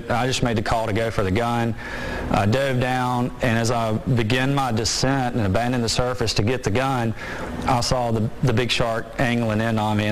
I just made the call to go for the gun. I dove down, and as I began my descent and abandoned the surface to get the gun, I saw the, the big shark angling in on me, and